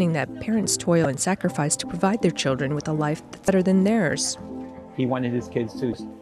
that parents toil and sacrifice to provide their children with a life that's better than theirs. He wanted his kids to just